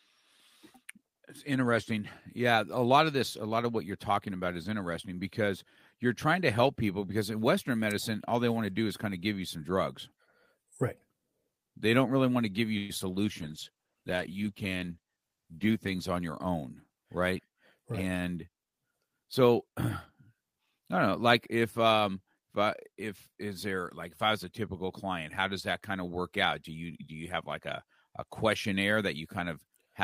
It's interesting. Yeah, a lot of this, a lot of what you're talking about is interesting because you're trying to help people because in Western medicine, all they want to do is kind of give you some drugs. Right. They don't really want to give you solutions that you can do things on your own. Right. right. And so I don't know, like if um if I, if is there like if I was a typical client, how does that kind of work out? Do you do you have like a a questionnaire that you kind of